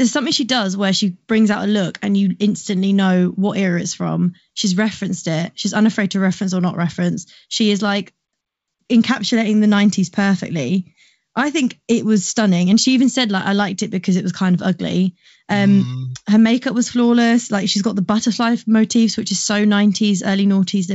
there's something she does where she brings out a look and you instantly know what era it's from. She's referenced it. She's unafraid to reference or not reference. She is like encapsulating the 90s perfectly. I think it was stunning. And she even said, like, I liked it because it was kind of ugly. Um, mm. Her makeup was flawless. Like, she's got the butterfly motifs, which is so 90s, early noughties that